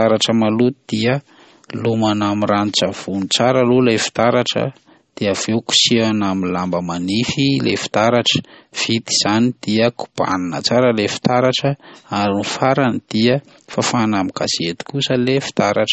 fitaratra maloto dia: lomana amin'ny ranon-tsavony tsara aloha lay fitaratra dia avy eo kosehana amin'ny lamba manify lay fitaratra, vita zany dia kobanina tsara lay fitaratra ary ny farany dia fafana amin'ny gazety kosa lay fitaratra.